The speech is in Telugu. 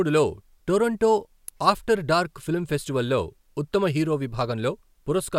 పదమూడులో టొరంటో ఆఫ్టర్ డార్క్ ఫిల్మ్ ఫెస్టివల్లో ఉత్తమ హీరో విభాగంలో పురస్కారం